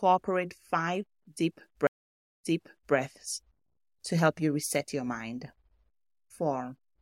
incorporate 5 deep breaths to help you reset your mind. 4.